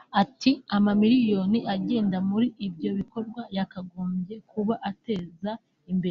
Ati “Amamiliyoni agenda muri ibyo bikorwa yakagombye kuba ateza imbere